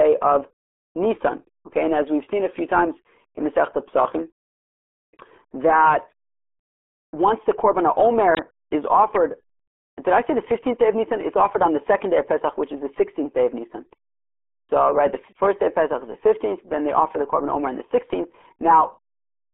day of Nisan. Okay, and as we've seen a few times in Masech Psachim, that once the Korban Omer is offered, did I say the 15th day of Nisan? It's offered on the second day of Pesach, which is the 16th day of Nisan. So, right, the first day of Pesach is the 15th, then they offer the Korban Omer on the 16th. Now,